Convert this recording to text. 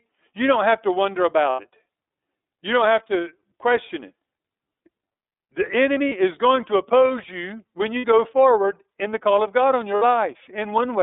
you don't have to wonder about it. You don't have to question it. The enemy is going to oppose you when you go forward in the call of God on your life in one